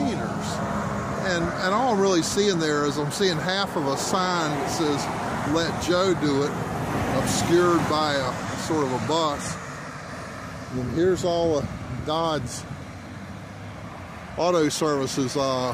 Cleaners. And, and all I'm really seeing there is I'm seeing half of a sign that says, Let Joe do it, obscured by a sort of a bus. And here's all Dodds Auto Services, uh,